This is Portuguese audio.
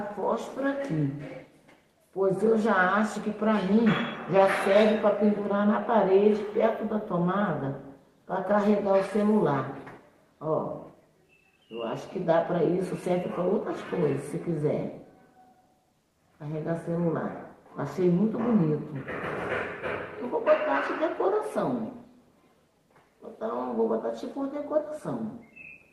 fósforo aqui. Pois eu já acho que para mim já serve para pendurar na parede, perto da tomada, para carregar o celular. Ó, eu acho que dá para isso, serve para outras coisas, se quiser. Carregar celular. Achei muito bonito. Eu vou botar de decoração. Então, vou botar tipo de decoração,